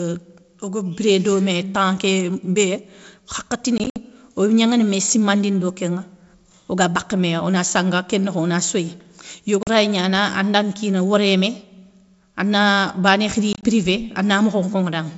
oga biré domé, temp ké bé, hakhatini oy gnanŋana mé simandini do kén ŋa oga bakha mé ona sanga ké nokhonŋa ona soyi. Yogo ray gnana anda kina woré mé, ana bané khiri i privé ana mokhon nkoŋi danŋa,